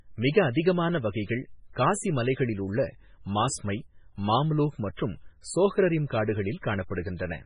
மிக அதிகமான வகைகள் காசி மலைகளில் உள்ள மாஸ்மை, மாம்லூஹ் மற்றும் சோஹ்ரரிம் காடுகளில் காணப்படுகின்றன.